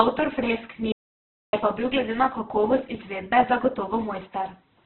Avtor fresk ni je pa bil glede na kakovost izvedbe zagotovo mojster.